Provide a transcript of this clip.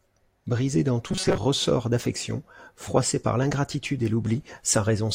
Brisée dans tous ses ressorts d’affection, froissée par l’ingratitude et l’oubli, sa raison